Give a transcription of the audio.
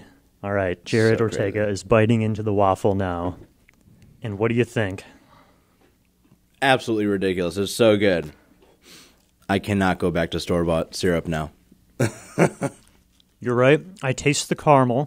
All right, Jared so Ortega crazy. is biting into the waffle now. And what do you think? Absolutely ridiculous. It's so good. I cannot go back to store bought syrup now. You're right. I taste the caramel,